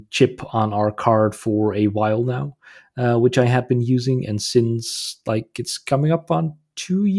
chip on our card for a while now, uh, which I have been using, and since like it's coming up on two